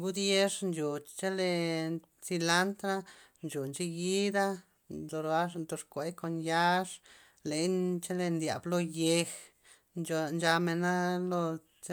Ngud yex ncho chele silantra' ncho ncheyida, nzo ro'axa ndox kuay kon yax ley chele ndyab lo yej ncho- nchamena lo